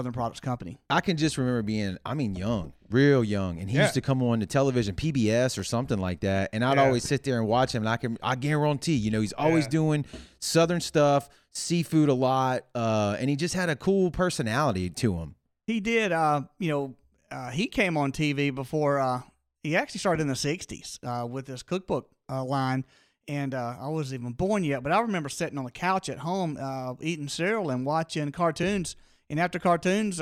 Southern Products Company. I can just remember being, I mean, young, real young, and he yeah. used to come on the television, PBS or something like that, and I'd yeah. always sit there and watch him. And I can, I guarantee, you know, he's always yeah. doing Southern stuff, seafood a lot, uh, and he just had a cool personality to him. He did, uh, you know. Uh, he came on TV before he actually started in the 60s with this cookbook uh, line. And uh, I wasn't even born yet, but I remember sitting on the couch at home uh, eating cereal and watching cartoons. And after cartoons